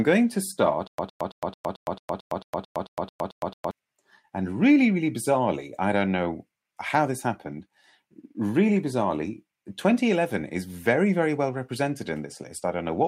going to start And really, really bizarrely, I don't know how this happened. Really bizarrely, 2011 is very, very well represented in this list. I don't know what